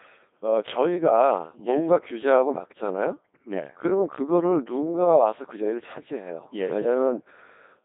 어, 저희가 예. 뭔가 예. 규제하고 막잖아요. 네. 그러면 그거를 누군가가 와서 그 자리를 차지해요. 예, 예. 왜냐하면